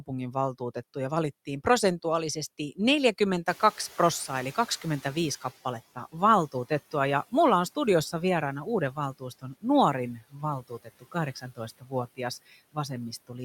kaupungin valtuutettuja valittiin prosentuaalisesti 42 prossaa eli 25 kappaletta valtuutettua ja mulla on studiossa vieraana uuden valtuuston nuorin valtuutettu 18-vuotias Vasemmistoliiton